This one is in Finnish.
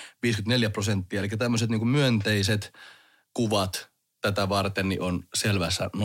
54 prosenttia. Eli tämmöiset niin myönteiset kuvat tätä varten niin on selvässä